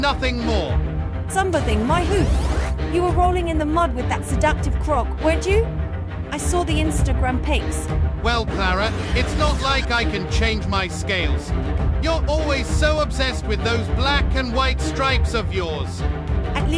nothing more. Sunbathing, my hoof! You were rolling in the mud with that seductive croc, weren't you? I saw the Instagram pics. Well, Clara, it's not like I can change my scales. You're always so obsessed with those black and white stripes of yours. At